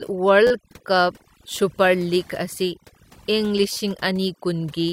world cup super league ꯑꯁꯤ ꯏꯪ ꯂꯤꯁꯤꯡ ꯑꯅꯤ ꯀꯨꯟꯒꯤ